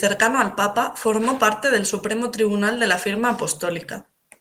cercano al Papa, formó parte del Supremo Tribunal de la Firma Apostólica.